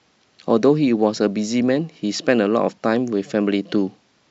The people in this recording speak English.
although he was a busy man he spent a lot of time with family too